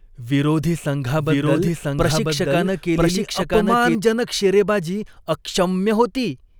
विरोधी संघाबद्दल प्रशिक्षकानं केलेली अपमानजनक शेरेबाजी अक्षम्य होती.